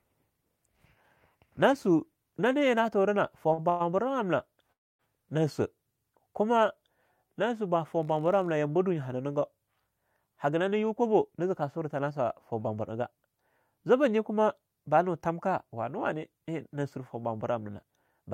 [background sound from the speaker]. Nah swa nane eing na turana fown bwabwur'a amna na swa kuma na swa bah foun bwabur'a na yambawa dunye hana nigo, haga nahne yu kwabo, ni zee kasurah, tana swah foun bwabur'a gah zwabba nyi kuma ba nu thamka wane-wane eing na sur foun bwabur'amna na